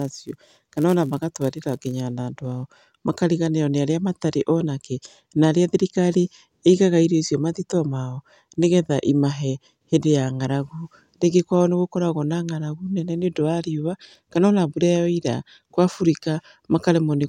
nacio, kana ona magatwarĩra ngĩnya na andũ ao, makarĩganĩrwo nĩ arĩa matarĩ onakĩ, na rĩrĩa thirikari ĩigaga irio icio mathĩto mao nĩ getha ĩmahe hĩndĩ ya ngaragũ, rĩngĩ nĩgũkoragwo na ngaragũ nene nĩ ũndũ wa riũa kana ona mbũra yaũra, gũa furika makaremwo nĩ